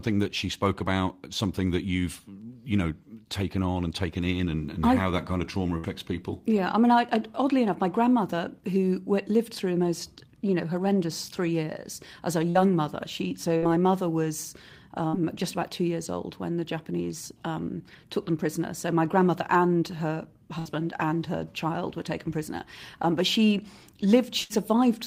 something that she spoke about? Something that you've, you know, taken on and taken in, and, and I, how that kind of trauma affects people? Yeah, I mean, I, I, oddly enough, my grandmother, who lived through the most, you know, horrendous three years as a young mother, she. So my mother was um, just about two years old when the Japanese um, took them prisoner. So my grandmother and her husband and her child were taken prisoner. Um, but she lived, she survived